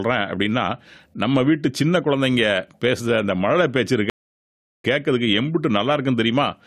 சொல்கிறேன் அப்படின்னா நம்ம வீட்டு சின்ன குழந்தைங்க பேசுகிற அந்த மழலை பேச்சு இருக்க கேட்கறதுக்கு எம்பிட்டு நல்லா இருக்குன்னு தெரியுமா